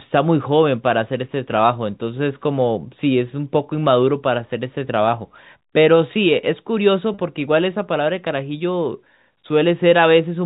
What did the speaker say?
está muy joven para hacer este trabajo, entonces como sí, es un poco inmaduro para hacer este trabajo. Pero sí, e- es curioso porque igual esa palabra de carajillo suele ser a veces un